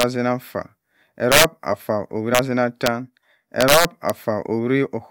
nzan affa erop afa owit nzan attan erop afa owit